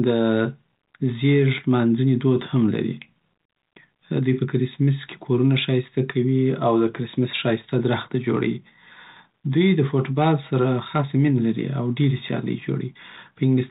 د زیږو د لمانځنی دود هم لری دوی په کرسمس کی کورونه ښایسته کوی او دکرسمس ښایسته درخته جوړوی دوی د فوتبال سره خاصه مینه لري او ډیري سیالۍ جوړیی په انګلستان